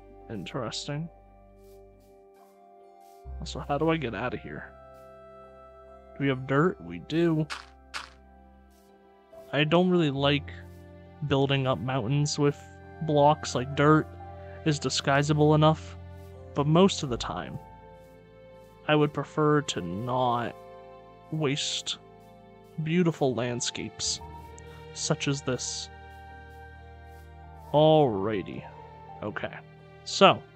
Interesting. So how do I get out of here? Do we have dirt? We do. I don't really like building up mountains with blocks like dirt is disguisable enough, but most of the time, I would prefer to not waste beautiful landscapes such as this. Alrighty. Okay. So,